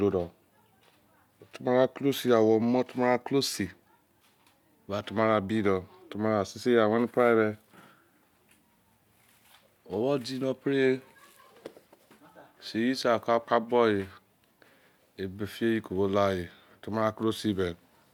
do, tamara kulu sin ya wo mo tamara kulu sin. ba tamara bi do tamara sese ya wene paide owo dine preye sei se ka ka bo ebi fe ke wo la tamara kulu sin be